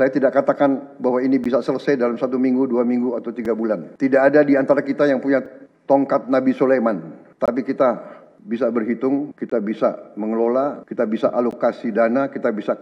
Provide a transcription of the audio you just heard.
tidak katakan bahwa ini bisa selesai dalam satu minggu, dua minggu, atau tiga bulan. Tidak ada di antara kita yang punya tongkat Nabi Sulaiman. Tapi kita bisa berhitung, kita bisa mengelola, kita bisa alokasi dana, kita bisa